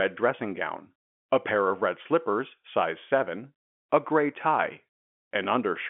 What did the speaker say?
dressing gown, a pair of red slippers, size 7, a gray tie, an undershirt,